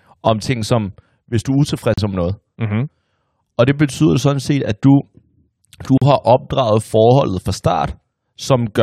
om ting som, hvis du er utilfreds om noget. Mm-hmm. Og det betyder sådan set, at du, du har opdraget forholdet fra start, som